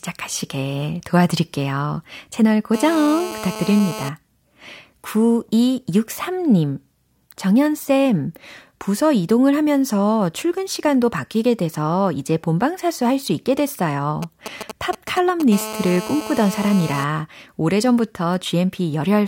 시작하시게 도와드릴게요. 채널 고정 부탁드립니다. 9263님, 정현쌤, 부서 이동을 하면서 출근 시간도 바뀌게 돼서 이제 본방사수 할 수 있게 됐어요. 팝 칼럼니스트를 꿈꾸던 사람이라 오래전부터 GMP 열혈